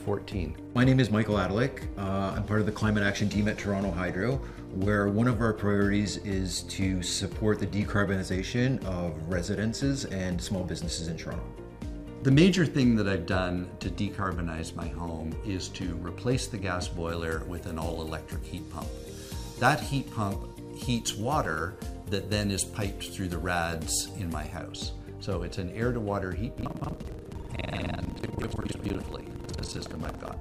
1914. My name is Michael Adelick. Uh, I'm part of the climate action team at Toronto Hydro, where one of our priorities is to support the decarbonization of residences and small businesses in Toronto. The major thing that I've done to decarbonize my home is to replace the gas boiler with an all electric heat pump. That heat pump heats water that then is piped through the rads in my house. So it's an air to water heat pump and it works beautifully with the system I've got.